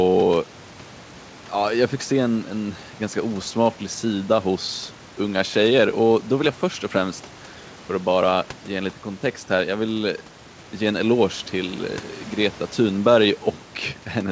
och ja, jag fick se en, en, ganska osmaklig sida hos unga tjejer. Och då vill jag först och främst, för att bara ge en lite kontext här, jag vill ge en eloge till eh, Greta Thunberg och hennes